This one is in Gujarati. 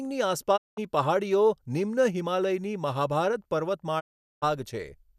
આસપાસની પહાડીઓ નિમ્ન હિમાલયની મહાભારત પર્વતમાળાનો ભાગ છે.